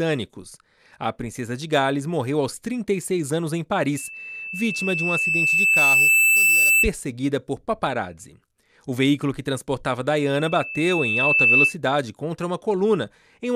britânicos. A princesa de Gales morreu aos 36 anos em Paris, vítima de um acidente de carro quando era perseguida por paparazzi. O veículo que transportava Diana bateu em alta velocidade contra uma coluna em